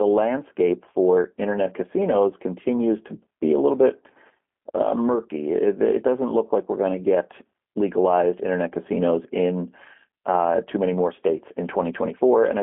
the landscape for internet casinos continues to be a little bit uh, murky. It, it, doesn't look like we're going to get legalized internet casinos in uh, too many more states in 2024, and I